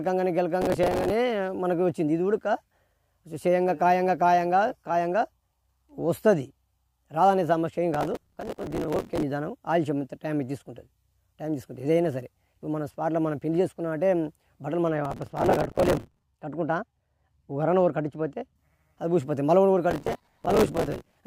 గెలకంగానే గెలకంగా చేయంగానే మనకు వచ్చింది ఇది కూడా చేయంగా కాయంగా కాయంగా కాయంగా వస్తుంది రాదనే సమస్య ఏం కాదు కానీ కొద్దిగా ఓపిక నిదానం ఆలస్యం టైం తీసుకుంటుంది టైం తీసుకుంటుంది ఏదైనా సరే ఇప్పుడు మనం స్పాట్లో మనం పెళ్లి చేసుకున్నామంటే బట్టలు మనం స్పాట్లో కట్టుకోలేము కట్టుకుంటా ఎవరైనా ఒకరు కట్టించిపోతే అది పూసిపోతుంది మళ్ళీ కూడా కడితే మళ్ళీ పూసిపోతుంది